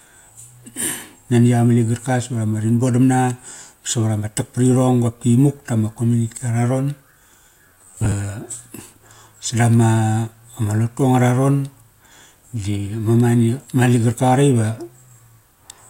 nani yak ama ligarka savat ama rinbodamna ba savt ama tak parirong qopki imuk dama community ara ron. Ba sadama, ama lotu angara ron, di ma money, ma ligarka qarak iva,